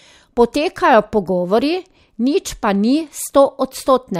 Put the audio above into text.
Potekajo pogovori, nič pa ni stoodstotnega.